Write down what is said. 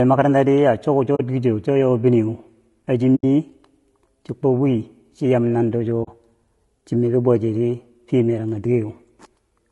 makarantari a chok cho dike cho yo biniyeu na chi mi ye chi kwou wi chi yam nando cho chi me bibwecheti fiye merangka dikekeu